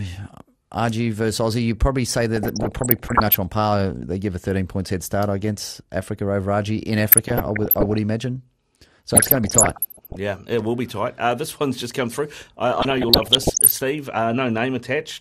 RG versus Aussie, you probably say that we're probably pretty much on par. They give a 13 points head start against Africa over RG in Africa, I would, I would imagine. So it's going to be tight. Yeah, it will be tight. Uh, this one's just come through. I, I know you'll love this, Steve. Uh, no name attached,